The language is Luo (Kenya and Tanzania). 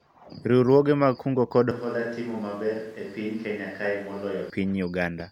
riwruoge mag kungo kod hola timo maber e piny Kenya kae moloyo piny Uganda